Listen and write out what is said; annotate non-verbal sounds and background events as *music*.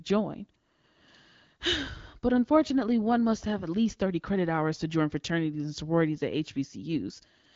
join. *sighs* but unfortunately, one must have at least 30 credit hours to join fraternities and sororities at HBCUs.